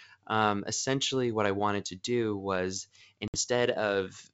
um, essentially what I wanted to do was instead of